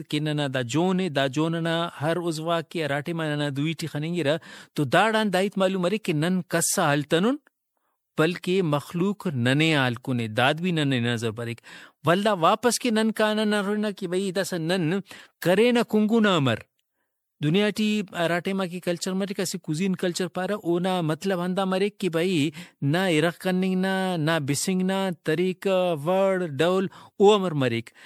کہ ننا دا جون اے دا جون ئنا ہر عضواک کہ ہرا ٹائما ننا دُوی ٹی خننگرہ تو داڑان دا ہیت معلوم مریک کہ نن کس آ ہلتنُنن بلکہ مخلوق ننے آ ہلکُنے داد بھی ننے نظر بریک ولدا واپس کہ نن کانہ نن ہُرنہ کہ بھئی داسہ نن کرینہ کُنگنہ امر؟ دنیا ٹی ہرا ٹائما کہ کلچر مریک اسہ کُزین کلچر پارہ اونا مطلب ہندا مریک کہ بھئی نا اِرغ کننگ نا نا بِسنگ نا طریقہ وڑ ڈول او امر مریک۔